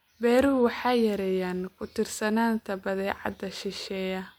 Beeruhu waxay yareeyaan ku-tiirsanaanta badeecadaha shisheeye.